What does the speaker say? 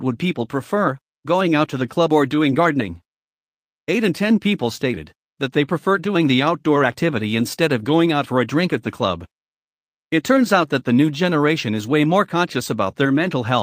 would people prefer, going out to the club or doing gardening. 8 in 10 people stated that they prefer doing the outdoor activity instead of going out for a drink at the club. It turns out that the new generation is way more conscious about their mental health